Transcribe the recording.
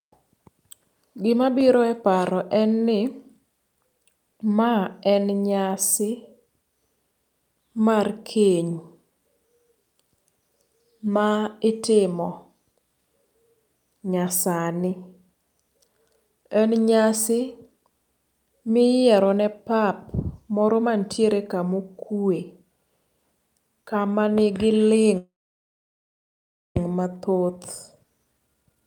Gima biro eparo en ni, ma en nyasi mar keny ma itimo nyasani. En nyasi miyierone papa moro mantiere kama okwe kama nigi ling' mathoth